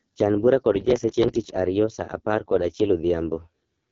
Chan bura kod Jesse chieng' tich ariyo saa apar kod achiel odhiambo